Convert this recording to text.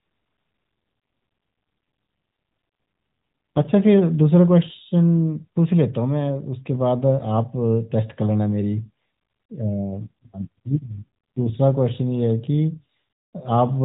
अच्छा फिर दूसरा क्वेश्चन पूछ लेता हूँ मैं उसके बाद आप टेस्ट कर लेना मेरी अ, दूसरा क्वेश्चन ये है कि आपने